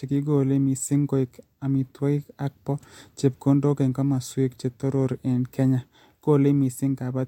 che kigolei mising koek amitwogik and bo chepkondok eng' komoswek che toror eng' Kenya, golei mising kabatik